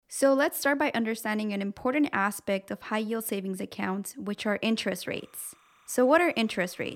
So let's start by understanding an important aspect of high yield savings accounts, which are interest rates. So, what are interest